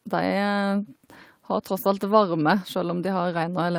De har tross alt varme sjøl om de har regn og